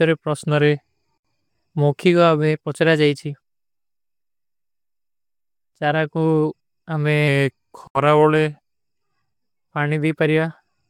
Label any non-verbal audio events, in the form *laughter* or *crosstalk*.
ପ୍ରସ୍ନାରେ ମୋଖୀ ଗାଵେ ପଚରା ଜାଈଚୀ। *hesitation* ଚାରା କୁ ଆମେ ଖରା ଵଲେ ପାନୀ ଦୀ ପାରିଯା,